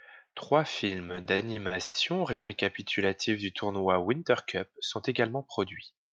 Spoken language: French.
Trois films d'animation récapitulatif du tournoi Winter Cup sont également produits.